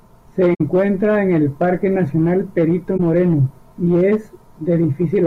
Se encuentra en el Parque Nacional Perito Moreno, y es de difícil